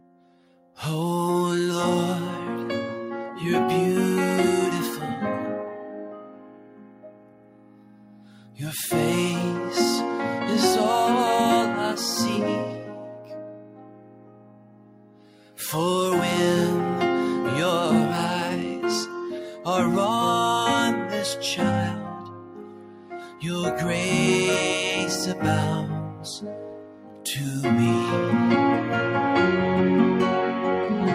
Oh Lord, you're beautiful. Your face is all I seek. For when your eyes are on this child, your grace abounds to me.